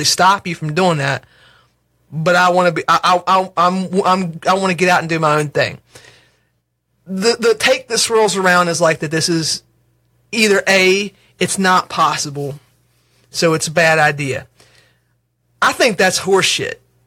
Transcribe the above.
stop you from doing that. But I want to be, I, I, I, am I'm, I'm, I want to get out and do my own thing. The the take that swirls around is like that. This is either a, it's not possible, so it's a bad idea. I think that's horseshit.